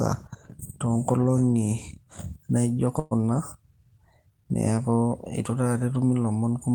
toonkolong'i naijo kuna. Neeku eitu taata etumi lomon